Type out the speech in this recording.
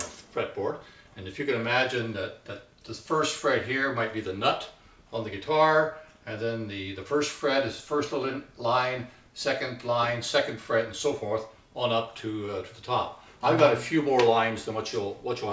fretboard. And if you can imagine that that the first fret here might be the nut on the guitar and then the, the first fret is first line, second line, second fret, and so forth on up to, uh, to the top. I've got a few more lines than what you'll, what you'll